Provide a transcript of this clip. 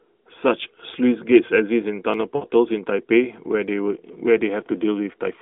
such sluice gates exist in tunnel portals in Taipei where they would where they have to deal with